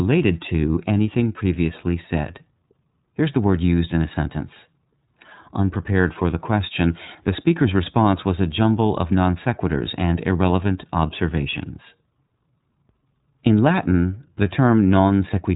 related to anything previously said. Here's the word used in a sentence. Unprepared for the question, the speaker's response was a jumble of non sequiturs and irrelevant observations. In Latin, the term non